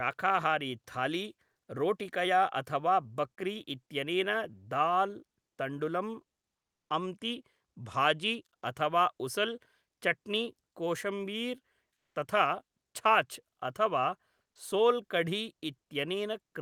शाकाहारी थाली, रोटिकया अथवा बक्री इत्यनेन दाल्, तण्डुलं, अम्ति, भाजी अथवा उसल्, चट्नी, कोशिम्बीर् तथा छाछ्, अथवा सोल् कढ़ी इत्यनेन